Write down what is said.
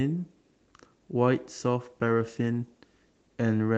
White Soft Paraffin and